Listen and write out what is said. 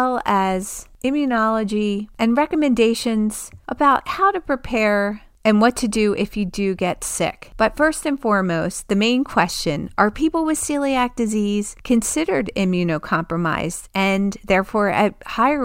as immunology and recommendations about how to prepare and what to do if you do get sick. But first and foremost, the main question are people with celiac disease considered immunocompromised and therefore at higher